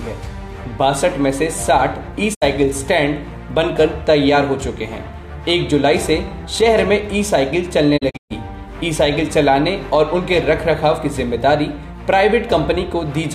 है बासठ में से साठ ई साइकिल स्टैंड बनकर तैयार हो चुके हैं एक जुलाई से शहर में ई साइकिल चलने लगेंगी ई साइकिल चलाने और उनके रख रखाव की जिम्मेदारी प्राइवेट कंपनी को दी